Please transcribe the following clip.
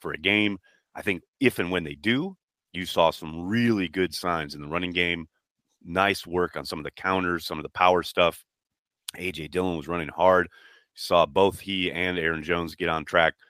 for a game. I think if and when they do, you saw some really good signs in the running game. Nice work on some of the counters, some of the power stuff. AJ Dillon was running hard. saw both he and Aaron Jones get on track.